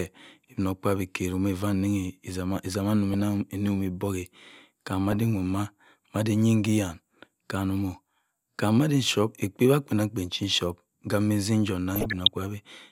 kerim fu nnigi itama nikum-ku bongha. Kam woma diwoma madi-eyin ke-eyam kanimo kam ma ndi chip ekpewa kpen-akpen chi chup nkam beh nsi-ikum inangha obinokpabi